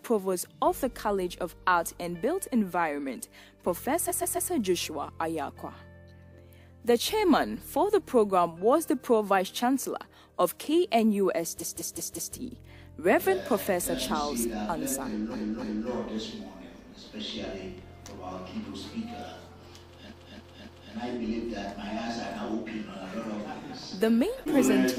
Provost of the College of Art and Built Environment, Professor Joshua Ayarkwa. The chairman for the program was the Pro Vice Chancellor of KNUST, Reverend uh, Professor Charles Ansah. especially of our keynote speaker, and I believe that my eyes are now the main presentation